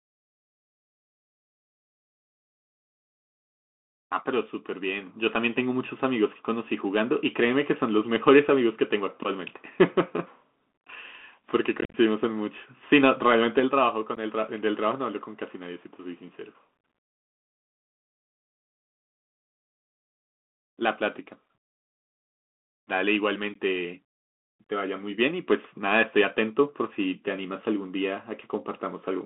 Ah, pero súper bien. Yo también tengo muchos amigos que conocí jugando y créeme que son los mejores amigos que tengo actualmente, porque coincidimos en mucho. Sí, no, realmente el trabajo con el tra- del trabajo no hablo con casi nadie, si te soy sincero. La plática. Dale, igualmente te vaya muy bien y pues nada, estoy atento por si te animas algún día a que compartamos algún